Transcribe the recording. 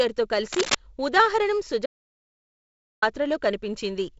వారియర్తో కలిసి ఉదాహరణం సుజాతలో పాత్రలో కనిపించింది.